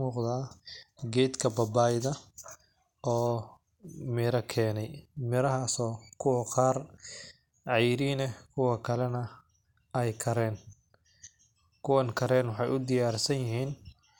muuqda ah geedka babaayada oo meera keenee. Meeraha asoo ku qaar cayiriina kuwa kalena ay karayn. Kuwan karayn waxay u diyaar sanyiheen